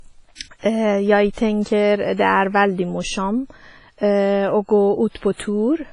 Jeg tenker det er veldig morsom å gå ut på tur